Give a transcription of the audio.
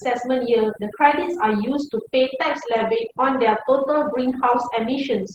assessment year the credits are used to pay tax levy on their total greenhouse emissions